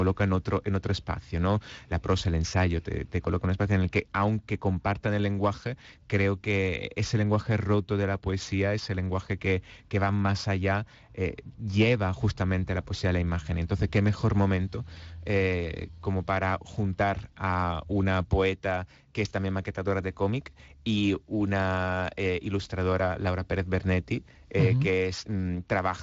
coloca en otro, en otro espacio, ¿no? La prosa, el ensayo yo te, coloco un espacio en el que, aunque compartan el lenguaje, creo que ese lenguaje roto de la poesía, ese lenguaje que, va más allá, eh, lleva justamente a la poesía a la imagen. Entonces, qué mejor momento eh, como para juntar a una poeta que es también maquetadora de cómic y una eh, ilustradora, Laura Pérez Bernetti, que mm, trabaja